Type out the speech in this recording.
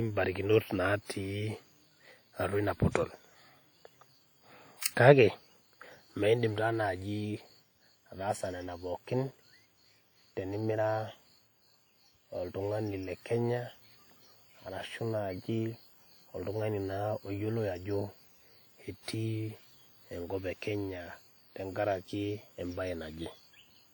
imbarikinot naatii atua ina portal. Kake, meeindim taa najii ataasa nena pookin tenimiraa oltung'ani le Kenya arashu naji oltung'ani naa oyioloi ajo etii enkop e Kenya tengaraki embaye naje.